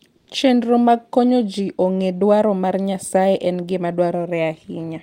Chenro mag konyo ji ong'e dwaro mar Nyasaye en gima dwarore ahinya.